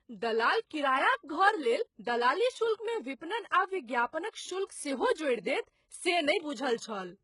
दलाल किरायाक घर लेल दलाली शुल्कमे विपणन आ विज्ञापनक शुल्क सेहो जोड़ि देत से नहि बूझल छल।